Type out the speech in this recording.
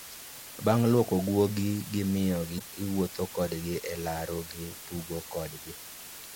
Bang' luoko guogi gi miyo gi iwuotho kodgi e laro gi tugo kodgi